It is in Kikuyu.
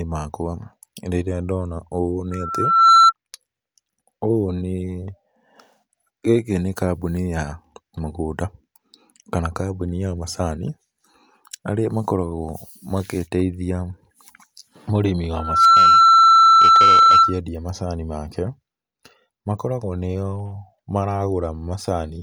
makwa rĩrĩa ndona ũũ nĩatĩ, ũũ nĩ, gĩkĩ nĩ kambuni ya mũgũnda kana kambuni ya macani, arĩa makoragwo makĩteithia mũrĩmi wa macani gũkorwo akĩendia macani make, makoragwo nĩo maragũra macani